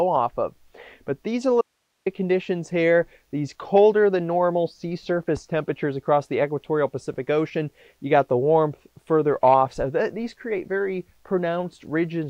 off of. But these are the conditions here, these colder than normal sea surface temperatures across the equatorial Pacific Ocean. You got the warmth further off. So th these create very pronounced ridges